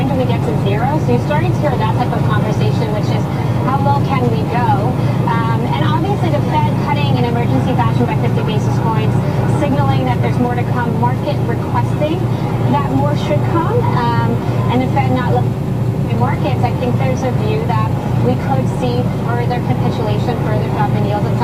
So you're starting to hear that type of conversation, which is how low can we go? Um, and obviously the Fed cutting an emergency fashion by 50 basis points, signaling that there's more to come, market requesting that more should come, um, and the Fed not looking at markets, I think there's a view that we could see further capitulation, further drop in yields at